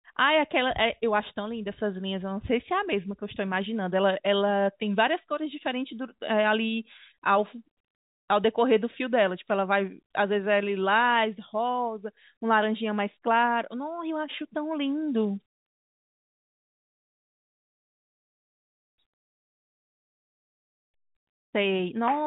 Ai, aquela, é, eu acho tão linda essas linhas. Eu não sei se é a mesma que eu estou imaginando. Ela, ela tem várias cores diferentes do- é, ali ao, ao decorrer do fio dela. Tipo, ela vai, às vezes é lilás, rosa, um laranjinha mais claro. Não, eu acho tão lindo. Sei.